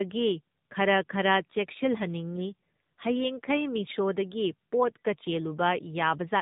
ꯈꯔ ꯈꯔ ꯆꯦꯛꯁꯤꯜꯍꯟꯅꯤꯡꯉꯤ, ꯍꯌꯦꯡꯈꯩ ꯃꯤꯁꯣꯗꯒꯤ ꯄꯣꯠꯀ ꯆꯦꯜꯂꯨꯕ ꯌꯥꯕꯖꯥꯠ